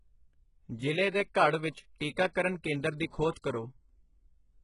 ਜ਼ਿਲ੍ਹੇ ਦੇ ਘੜ ਵਿੱਚ ਟੀਕਾਕਰਨ ਕੇਂਦਰ ਦੀ ਖੋਜ ਕਰੋ